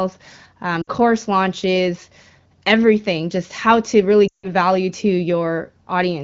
um, course launches, everything. Just how to really value to your audience.